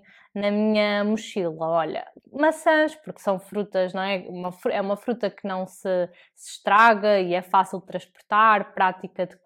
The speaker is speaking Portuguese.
na minha mochila? Olha, maçãs, porque são frutas, não é? Uma, é uma fruta que não se, se estraga e é fácil de transportar, prática de